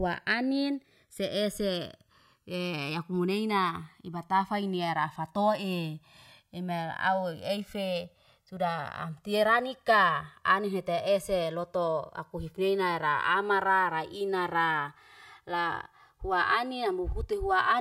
hua anin, se ese. E yakumunaina ibartafa inearafatoe. Imel awe eife suda amtiara nika. Anhete ese loto aku hif neina ramara rainara la hua anin hambuhute hua